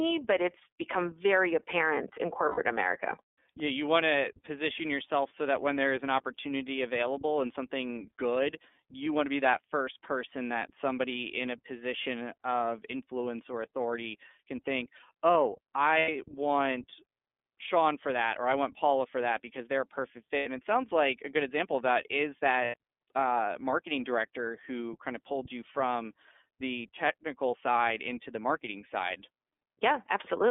me, but it's become very apparent in corporate America. Yeah, you want to position yourself so that when there is an opportunity available and something good, you want to be that first person that somebody in a position of influence or authority can think, oh, I want Sean for that, or I want Paula for that because they're a perfect fit. And it sounds like a good example of that is that uh, marketing director who kind of pulled you from the technical side into the marketing side. Yeah, absolutely.